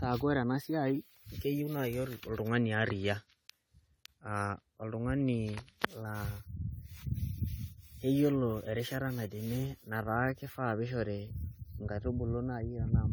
aaku ore ena siai keyiu nai oltung'ani aria aa oltung'ani laa keyiolo erishata naidimi nataa kifaa piishori nkaitubulu nai enaa